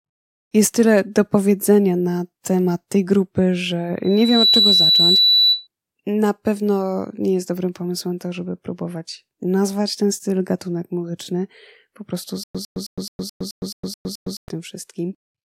Jest tyle do powiedzenia na temat tej grupy, że nie wiem od czego zacząć. Na pewno nie jest dobrym pomysłem to, żeby próbować nazwać ten styl gatunek muzyczny. Po prostu tym wszystkim.